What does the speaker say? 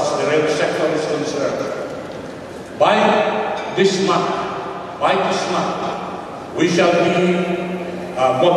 as the rail sector is concerned. By this month, by this month, we shall be uh,